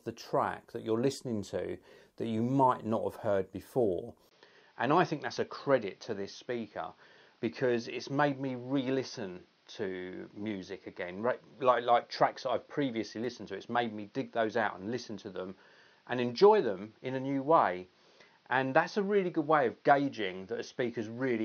the track that you're listening to that you might not have heard before. And I think that's a credit to this speaker because it's made me re-listen to music again, right? like, like tracks that I've previously listened to. It's made me dig those out and listen to them and enjoy them in a new way. And that's a really good way of gauging that a speaker's really